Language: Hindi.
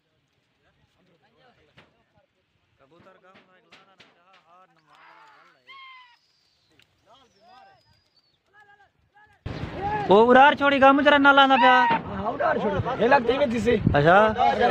कबूतर का मैं लाना ना चाहा हार नमाला गल है लाल बीमार है वो उरार छोड़ी गम जरा ना लाना प्या हाँ, उरार छोड़ी ये लग देवे दिसे अच्छा अगर